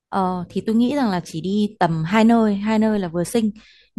Ờ, thì tôi nghĩ rằng là chỉ đi tầm hai nơi, hai nơi là vừa xinh.